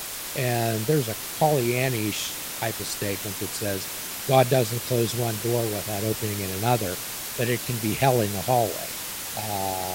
and there's a Pollyannish type of statement that says God doesn't close one door without opening in another, but it can be hell in the hallway. Uh,